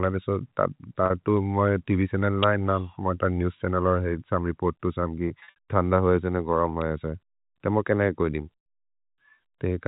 भन्ग्लदेश त तु मए त्व् छन्नेल् लिने नाम्। म त नेव्स् छन्नेल् अर् हैद् सम् रेपोर्त् तु सम् कि थन्द होयसे ने, गरम् होयसे। त म केन है कोइ दिन्। ते